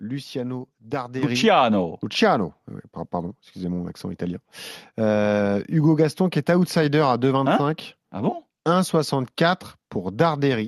Luciano Darderi. Luciano. Luciano. Euh, pardon, excusez mon accent italien. Euh, Hugo Gaston qui est outsider à 2,25. ah bon 1,64 pour Darderi.